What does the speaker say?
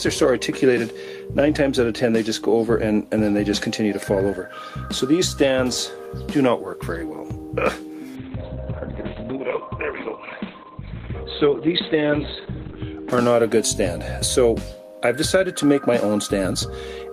they're so articulated, nine times out of ten they just go over and, and then they just continue to fall over. So these stands do not work very well. Ugh. Hard to get his boot out, there we go. So these stands are not a good stand. So I've decided to make my own stands.